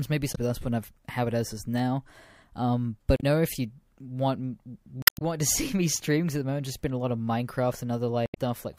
may be but that's what I've it as is now. Um, but know if you want want to see me stream. Cause at the moment, just been a lot of Minecraft and other like stuff like